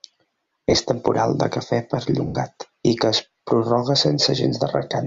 És temporal de café perllongat i que es prorroga sense gens de